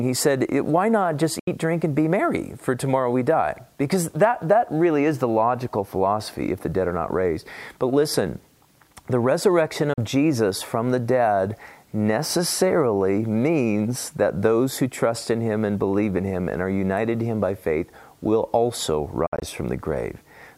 He said, why not just eat, drink, and be merry for tomorrow we die? Because that, that really is the logical philosophy if the dead are not raised. But listen, the resurrection of Jesus from the dead necessarily means that those who trust in him and believe in him and are united to him by faith will also rise from the grave.